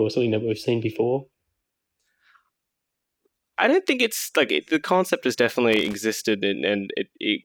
or something that we've seen before? I don't think it's like it, the concept has definitely existed, and, and it, it